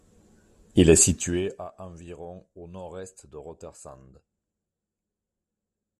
Il est situé à environ au nord-est de Roter Sand.